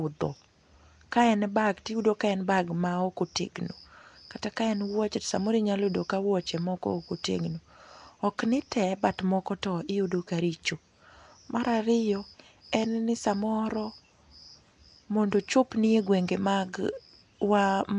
bugho. Ka en bag to iyudo ka en bag maok otegno, kata kaen wuoche to samoro inyalo yudo ka wuoche moko ok otegno. Ok ni ntee but moko to iyudo ka richo. Mar ariyo en ni samoro mondo ochopni e gwenge mag